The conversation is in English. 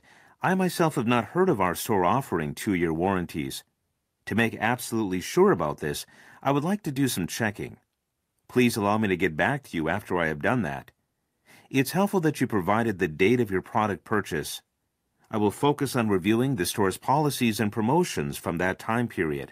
I myself have not heard of our store offering two year warranties. To make absolutely sure about this, I would like to do some checking. Please allow me to get back to you after I have done that. It's helpful that you provided the date of your product purchase. I will focus on reviewing the store's policies and promotions from that time period.